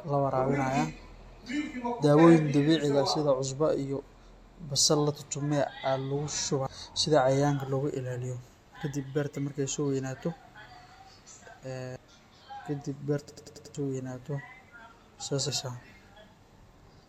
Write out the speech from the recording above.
lawarabinaya dawoweeyn dabecika sitha cosbo latutumoh lagu shubaya sethan cayayanga loga ilaliyah kadib beerta soweeynatoh sethasi baxeysah